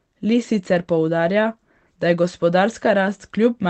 Li sicer poudarja, da je gospodarska rast kljub